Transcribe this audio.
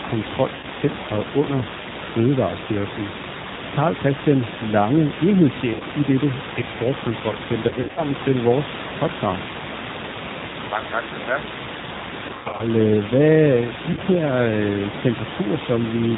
eksportkontrolcentret under Fødevarestyrelsen. Karl Christian Lange, enhedschef i dette eksportkontrolcenter. Velkommen til vores podcast. Mange tak skal du have. Karl, øh, hvad de her øh, temperaturer, som vi,